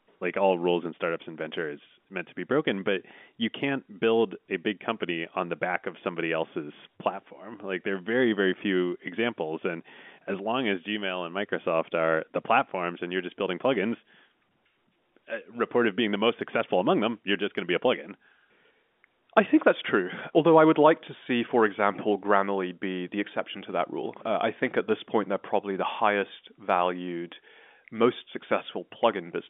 like all rules in startups and venture is meant to be broken, but you can't build a big company on the back of somebody else's platform. Like there are very, very few examples. And as long as Gmail and Microsoft are the platforms and you're just building plugins, uh, report reported being the most successful among them, you're just going to be a plugin. I think that's true. Although I would like to see, for example, Grammarly be the exception to that rule. Uh, I think at this point they're probably the highest valued most successful plugin